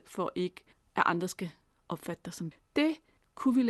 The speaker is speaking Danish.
for ikke at andre skal opfatte dig som det. Det kunne vi